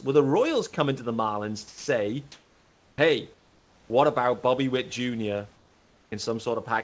Were the Royals coming to the Marlins say, hey, what about Bobby Witt Jr. in some sort of package